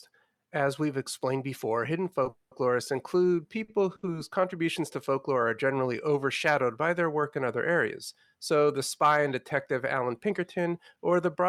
as we've explained before, hidden folklorists include people whose contributions to folklore are generally overshadowed by their work in other areas. So, the spy and detective Allan Pinkerton or the